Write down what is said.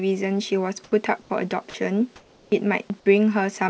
reason she was put up for adoption IT might bring her some